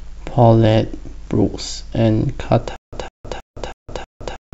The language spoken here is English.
Paulette Brooks and Katarina